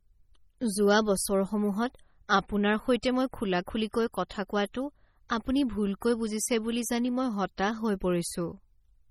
যোৱা বছৰসমূহত আপোনাৰ সৈতে মই খোলাখুলিকৈ কথা কোৱাটো আপুনি ভুলকৈ বুজিছে বুলি জানি মই হতাশ হৈ পৰিছোঁ।